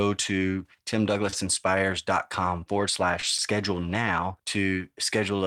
go to timdouglasinspires.com forward slash schedule now to schedule